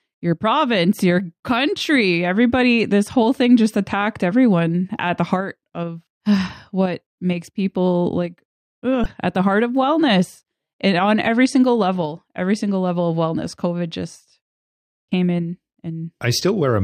your province, your country, everybody, this whole thing just attacked everyone at the heart of uh, what makes people like uh, at the heart of wellness and on every single level, every single level of wellness. COVID just came in and I still wear a